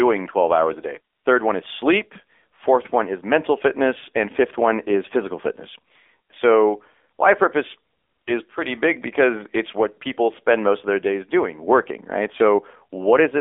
doing twelve hours a day? Third one is sleep. Fourth one is mental fitness, and fifth one is physical fitness. So life purpose is pretty big because it's what people spend most of their days doing, working, right? So what is it